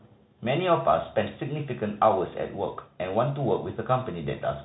many of us spend significant hours at work and want to work with a company that does